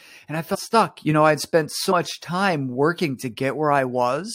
And I felt stuck. You know, I'd spent so much time working to get where I was.